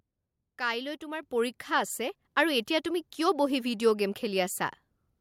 কাইলৈ তোমাৰ পৰীক্ষা আছে আৰু এতিয়া তুমি কিয় বহি ভিডিঅ' গে'ম খেলি আছা?